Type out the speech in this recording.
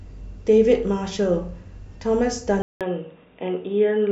David Marshall Thomas Dunman and Ian